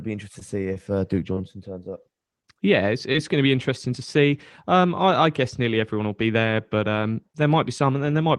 be interesting to see if uh, Duke Johnson turns up. Yeah, it's, it's going to be interesting to see. Um, I, I, guess nearly everyone will be there, but um, there might be some, and then there might be some that